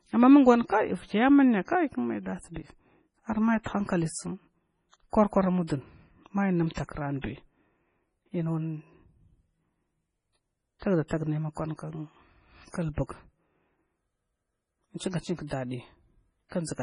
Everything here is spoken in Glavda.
mung wan vigy ya mana kai mai dasabi armai dharka kwakwa amudn mai nmtakranbi, inwan tagda tagnai ma kwan klbg in ching ching kdadi